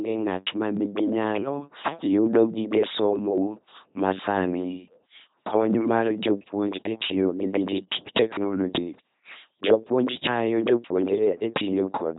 ng'ato ma ni gi nyalo yudo gige somo ma sani kony mar jopuonje e tiyo gi digital teknoloji, jopuonjt tayo jopuonjre e tiiyo kod